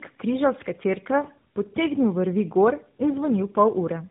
križevske cerkve, potegnil vrvi gor in zvonil pol ure.